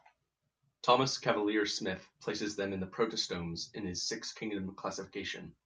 Thomas Cavalier-Smith places them in the protostomes in his "Six Kingdom" classification.